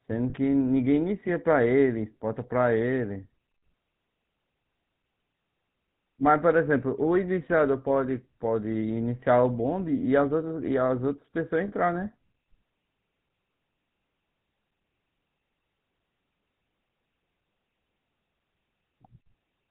sendo que ninguém inicia pra ele, espota pra ele. Mas, por exemplo, o iniciador pode, pode iniciar o bombe e as outras, e as outras pessoas entrar, né?